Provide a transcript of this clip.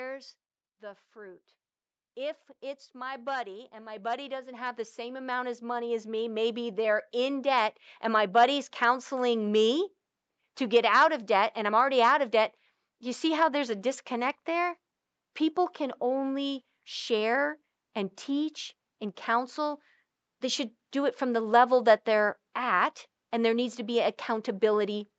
the fruit? If it's my buddy and my buddy doesn't have the same amount as money as me, maybe they're in debt and my buddy's counseling me to get out of debt and I'm already out of debt, you see how there's a disconnect there? People can only share and teach and counsel. They should do it from the level that they're at, and there needs to be accountability